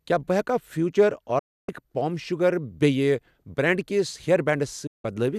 کیٛاہ بہٕ ہٮ۪کا فیوٗچر آرگینِکس پام شوٗگر بییٚہِ بریٚنڑ کِس ہییر بینٛڈس سۭتۍ بدلٲوِتھ؟